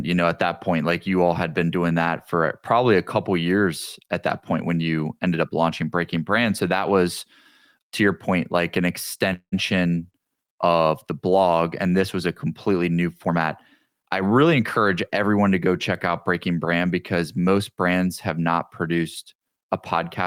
you know, at that point like you all had been doing that for probably a couple years at that point when you ended up launching Breaking Brand. So that was to your point like an extension of the blog and this was a completely new format. I really encourage everyone to go check out Breaking Brand because most brands have not produced a podcast